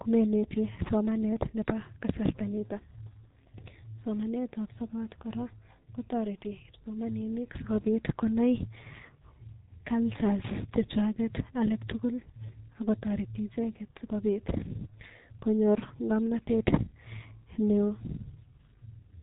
kamaineti somanet nebo kasarito. Somanetab sokat kora kotoreti kipsomaninik sikobit konai cultures chechwaget alak tugul ago toreti icheget sikobit konyor ng'omnatet neo.